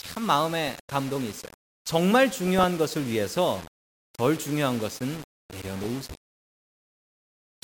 참 마음에 감동이 있어요. 정말 중요한 것을 위해서 덜 중요한 것은 내려놓으세요.